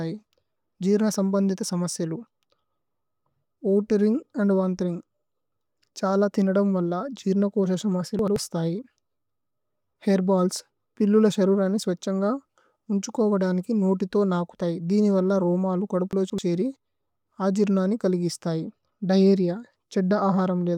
പില്ലിയമ്ലനി സരരനി സവഛന്ഗ മന്ഛകോഗനികി നന്തിതോ നകന്തയി, ദിനിവലല രോമലി കദപിലയമ്